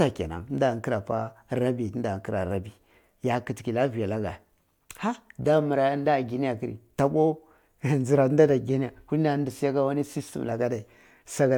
kenan in da rabi tin a nkira rabi ya kiti keh likka fi alla gaha da mirra nda gini akiri tapo njirah nda da gini kulini ndi si ya ka wani system lala adai sakala